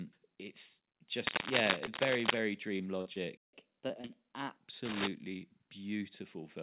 It's just yeah, very very dream logic, but an absolutely beautiful